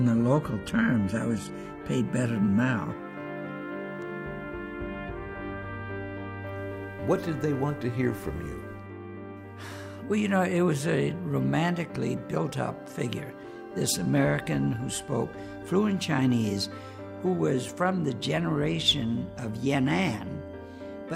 the local terms, I was paid better than Mao. What did they want to hear from you? Well, you know, it was a romantically built up figure. This American who spoke fluent Chinese, who was from the generation of Yan'an, but